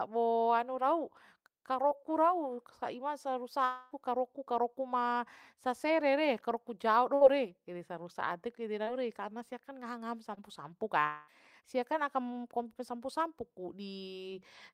lab'o hanu rau karoku rau ka ima sarusa karoku karoku ma sa se re re karoku jao doho re ede sarusa adek ere rau re karna sia kan ngaha ngaha msampu sampu kan sia kan aka kompe sampu sampu ku di